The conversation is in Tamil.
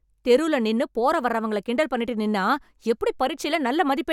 தெருல நின்னு போற வர்றவங்கள கிண்டல் பண்ணிட்டு நின்னா எப்படி பரீட்சைல நல்ல மதிப்பெண்